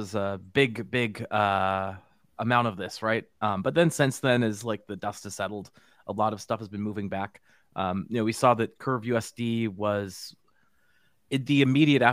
was a big, big uh, amount of this, right? Um, but then since then, as like the dust has settled, a lot of stuff has been moving back. Um, you know, we saw that Curve USD was in the immediate